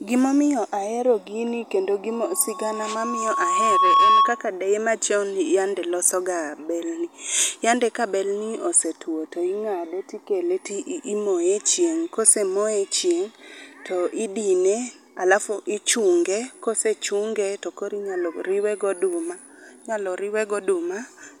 Gima omiyo ahero gini kendo sigana mamiyo ahere en kaka deye machon ne yande losoga bel ni. Yande ka belni osetuo to ing'ade to ikele to imoye e chieng'. Kose moye e chieng' to idine alafu ichunge. Kose chunge to koro inyalo riwe gi oduma. Inyalo riwe gi oduma